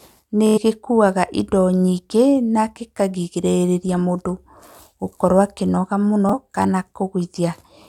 nĩgĩkũaga indo nyingĩ na gĩkarigĩrĩria mũndũ gũkorwo akĩnoga mũno, kana kũgũithia